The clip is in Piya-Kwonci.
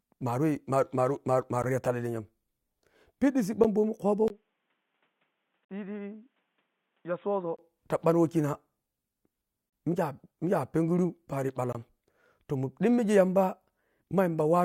mari wah ma ma mariyaha talla lennyam pedhi siɓɓa momi khobho dhetiya soʒo tabhani wakhina mikhe a mikhe a penghuru pari bwallam to mundhimigi yamba ma yamba